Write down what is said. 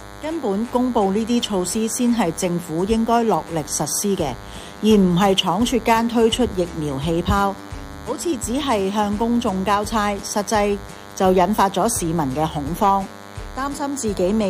根本公布呢啲措施先系政府应该落力实施嘅，而唔系仓促间推出疫苗气泡，好似只系向公众交差，实际就引发咗市民嘅恐慌。担心自己未